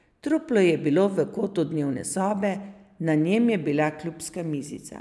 Truplo je bilo v kotu dnevne sobe, na njem je bila klubska mizica.